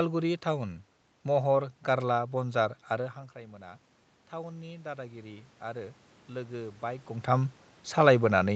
उदालगुरि थावन महर गारला बनजार आरो हांख्राय मोना थावननि दादागिरि आरो लोगो बाइक गंथाम सालायबोनानै